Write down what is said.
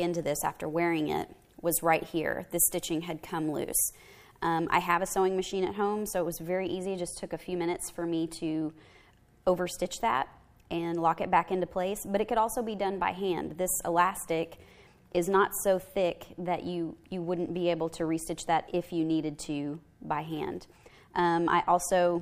into this after wearing it was right here. This stitching had come loose. Um, I have a sewing machine at home, so it was very easy. It just took a few minutes for me to overstitch that and lock it back into place, but it could also be done by hand. This elastic is not so thick that you, you wouldn't be able to restitch that if you needed to by hand. Um, I also